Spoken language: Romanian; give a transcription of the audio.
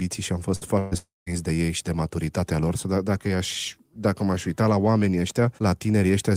și am fost foarte surprins de ei și de maturitatea lor. Sau d- da, dacă i-aș dacă m-aș uita la oamenii ăștia, la tinerii ăștia,